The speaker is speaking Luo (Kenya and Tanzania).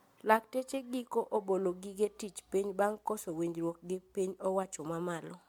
Lakteche giko obolo gige tich piny bang` koso winjruok gi piny owacho mamalo